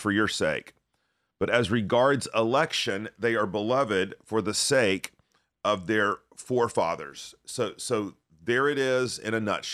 for your sake but as regards election, they are beloved for the sake of their forefathers. So, so there it is in a nutshell.